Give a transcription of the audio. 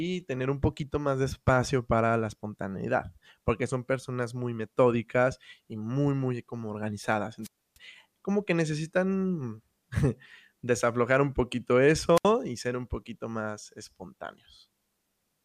tener un poquito más de espacio para la espontaneidad, porque son personas muy metódicas y muy, muy como organizadas. como que necesitan desaflojar un poquito eso y ser un poquito más espontáneos.